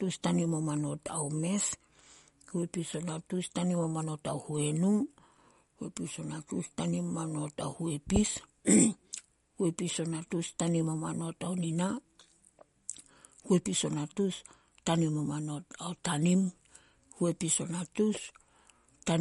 tanim o manot ao mes, huepis o natus tanim o manot ao huenu, huepis o natus tanim o manot ao huepis, huepis o natus tanim o manot ao nina, huepis o natus tanim o manot ao tanim, huepis o natus tanim